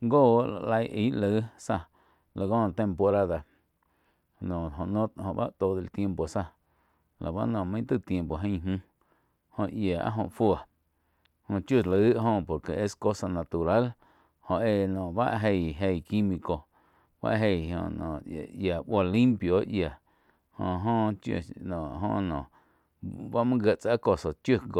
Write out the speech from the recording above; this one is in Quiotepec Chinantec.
goh laih aí laí záh láh có temporada noh gó báh todo el tiempo záh lába noh main taig tiempo ain müh jó yía áh joh fúo jóh chiu lai áh jóh por que es cosa natural óh éh noh bá eig-eig quimico báh eíh óh noh yía buo limpio yíah joh oh chiu no jo noh báh muo ngie tsá áh cosa chiu